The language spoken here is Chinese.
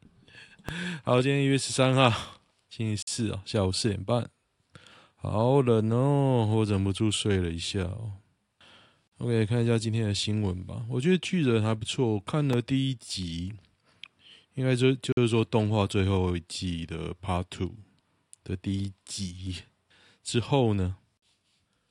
好，今天一月十三号，星期四啊，下午四点半。好冷哦，我忍不住睡了一下哦。OK，看一下今天的新闻吧。我觉得巨人还不错，看了第一集。应该就就是说，动画最后一季的 Part Two 的第一集之后呢，